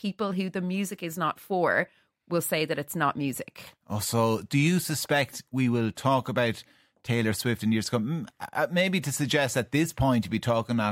people who the music is not for will say that it's not music. Also, oh, do you suspect we will talk about Taylor Swift in years to come? Mm, uh, maybe to suggest at this point to be talking at